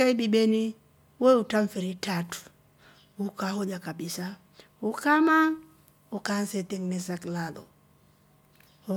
ibibeni we utra mfiri itratu ukaholi kabisa ukamaa ukaansa iteng'enesa klalo